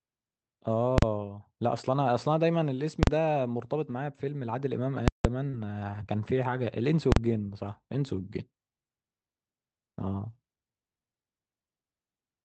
اه لا اصل انا اصل انا دايما الاسم ده مرتبط معايا بفيلم لعادل امام ايام زمان آه، كان فيه حاجه الانس والجن صح الانس والجن اه,